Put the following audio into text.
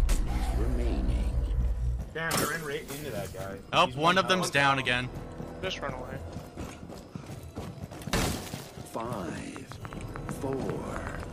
seconds remaining. Damn, I ran right into that guy. Oh, He's one of them's down, down again. Just run away. Five, four,